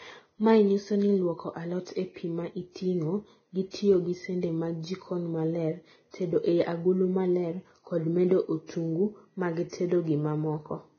Mae nyiso ni luoko alot ee pii ma iting'o , gitiyo gi sende mag jikon maler, tedo ei agulu maler kod medo otungu magtedo gimamoko